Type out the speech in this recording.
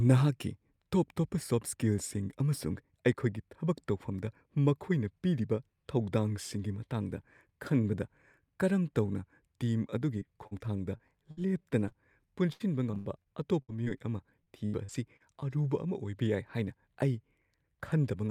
ꯅꯍꯥꯛꯀꯤ ꯇꯣꯞ-ꯇꯣꯞꯄ ꯁꯣꯐꯠ ꯁ꯭ꯀꯤꯜꯁꯤꯡ ꯑꯃꯁꯨꯡ ꯑꯩꯈꯣꯏꯒꯤ ꯊꯕꯛ ꯇꯧꯐꯝꯗ ꯃꯈꯣꯏꯅ ꯄꯤꯔꯤꯕ ꯊꯧꯗꯥꯡꯁꯤꯡꯒꯤ ꯃꯇꯥꯡꯗ ꯈꯟꯕꯗ, ꯀꯔꯝ ꯇꯧꯅ ꯇꯤꯝ ꯑꯗꯨꯒꯤ ꯈꯣꯡꯊꯥꯡꯗ ꯂꯦꯞꯇꯅ ꯄꯨꯟꯁꯤꯟꯕ ꯉꯝꯕ ꯑꯇꯣꯞꯄ ꯃꯤꯑꯣꯏ ꯑꯃ ꯊꯤꯕ ꯑꯁꯤ ꯑꯔꯨꯕ ꯑꯃ ꯑꯣꯏꯕ ꯌꯥꯏ ꯍꯥꯏꯅ ꯑꯩ ꯈꯟꯗꯕ